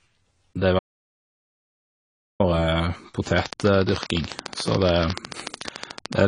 det vel for, er potetdyrking, så det det